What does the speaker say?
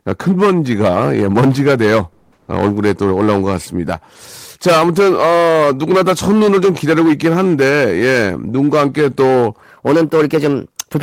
큰 먼지가, 예, 먼지가 돼요. 어, 얼굴에 또 올라온 것 같습니다. 자, 아무튼, 어, 누구나 다 첫눈을 좀 기다리고 있긴 한데, 예, 눈과 함께 또 오는 또 이렇게 좀